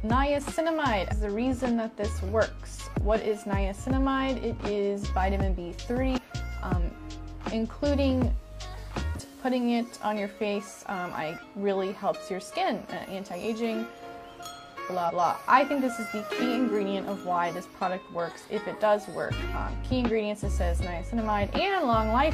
Niacinamide, is the reason that this works. What is niacinamide? It is vitamin B3, um, including putting it on your face, um, I really helps your skin. Uh, anti aging, blah, blah. I think this is the key ingredient of why this product works, if it does work. Um, key ingredients, it says niacinamide and long life